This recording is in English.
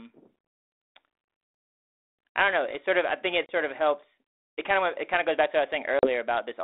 I don't know. It sort of I think it sort of helps it kind of it kind of goes back to what I was saying earlier about this